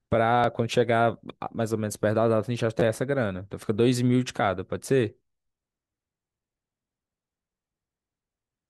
Pra quando chegar a- mais ou menos perto da data, a gente já ter essa grana. Então fica dois mil de cada, pode ser?